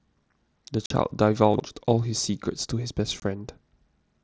the child divulged all his secrets to his best friend